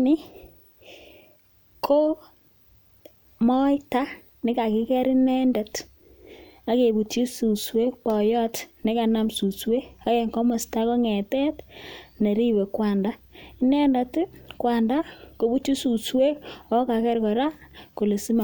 ko Moira nikakiker inendet Kwanza koputu susweek AK kokakar. kora Kole